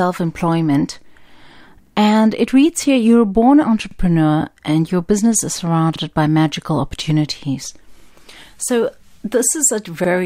self-employment and it reads here you're a born entrepreneur and your business is surrounded by magical opportunities. So, this is a very